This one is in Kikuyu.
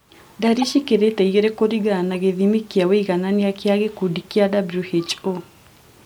Ndari cikĩrĩte igĩrĩ kũringana na gĩthimi kĩa wũiganania kĩa gĩkundi kĩa WHO